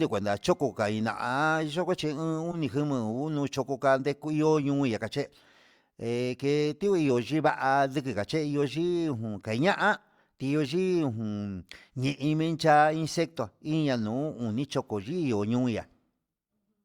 ninguachó, ndoko kaina'a xhoko chi ngu uni jema'a uno choko kande kuño'o nuu nuya'a kaché eje tiudu chiva'a andiki kaye ihó ndijun keña'a ndioyin jun ñe'e ime cha'i chetua iña nuu ño oni choko nridio nunka.